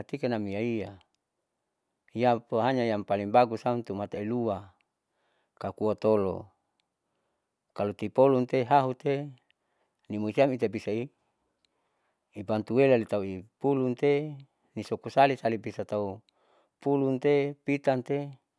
perhatikam nam iaia iyapo hanya yampaling bagutam cumataelua kakuatolo, kalo tipolun tehahute nimusiam itabisai ibantuelaitaui pulunte nisokusali salipisatau pulunte pitamte